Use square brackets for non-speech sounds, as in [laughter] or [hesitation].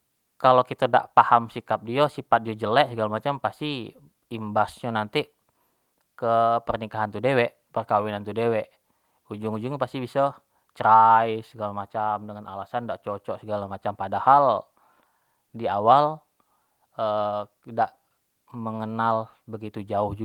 kalo kito dak paham sikap dio, sifat dio jelek segalo macam pasti imbasnyo nanti ke pernikahan itu dewek, perkawinan itu dewek, ujung-ujung nyo pasti biso cerai segalo macam dengan alas an dak cocok segalo macam, padahal di awal [hesitation] dak mengenal begitu jauh